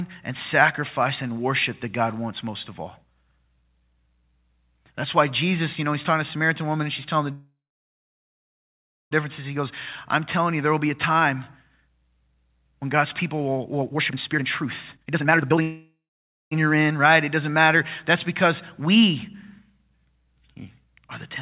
and sacrifice and worship that God wants most of all. That's why Jesus, you know, he's talking to a Samaritan woman and she's telling the differences. He goes, I'm telling you, there will be a time when God's people will, will worship in spirit and truth. It doesn't matter the building you're in, right? It doesn't matter. That's because we are the